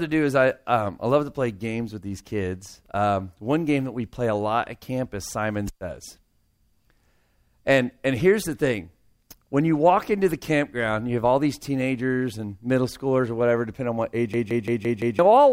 to do is I, um, I love to play games with these kids. Um, one game that we play a lot at camp is Simon Says. And, and here's the thing when you walk into the campground, you have all these teenagers and middle schoolers or whatever, depending on what age all